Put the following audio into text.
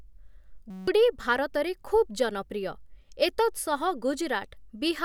ଗୁଡ଼ି ଭାରତରେ ଖୁବ୍‌ ଜନପ୍ରିୟ, ଏତତ୍‌ ସହ ଗୁଜରାଟ, ବିହାର,